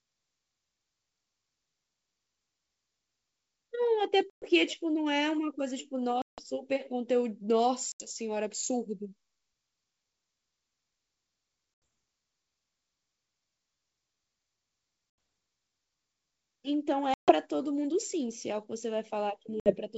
Não, Até porque, tipo, não é uma coisa, tipo, nossa, super conteúdo, nossa senhora, absurdo. Então é para todo mundo sim, se é o que você vai falar que não para